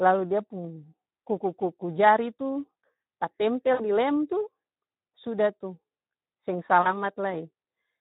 lalu dia pung kuku-kuku jari tuh tatempel dilem tuh sudah tuh seng salamat lai,